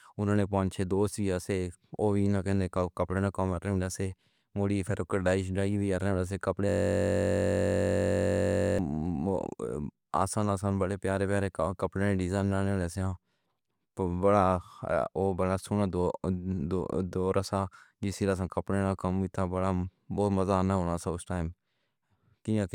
اُنہاں نے پنج چھ دوست وی سن، اوہ وی کپڑے دا کم کر رہے سن۔ موری فبرک ڈائیج، ڈرائی ویویان سن۔ کپڑے نیں۔ آساں آساں، وڈے پیارے پیارے، کپڑے دے ڈیزائن بنانے وچ وڈا سونا، دو دو درجے دے کپڑے دا کم وی سی۔ بہت مزا آن والا سی اُس وقت۔ کیونکہ